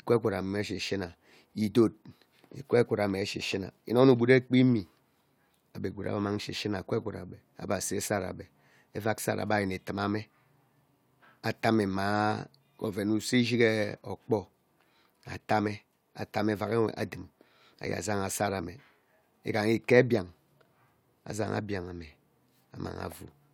ikwaa egwood me shi shina idot ikwa egwood ame shi shina, inoi ee igbud ekpa imie ebe gwood ebe ammang shi shina akwa egwood ebe, ebe see sara ebe evak sara ebe are utumane ate me mmaa oven usee ishighe okpoor atame evak nwe adum ajee sagha sara me igha ikee biang azagha biagha mme ammang avuu